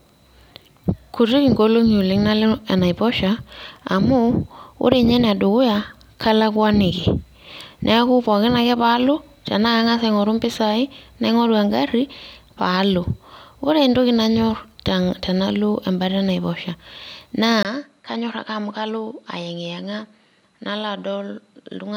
Kutuk ing'olong'i oleng' nalo enaiposha amu ore ninye ene dukuya kalakwaniki, neeku pookin ake paalo tenaa Kang'as aing'oru impisai naing'oru egarri paalo ore entoki nanyorr tenalo ebata enaiposha naa kanyorr ake amu kalo ayeng'iyang'a nalo adol iltung'anak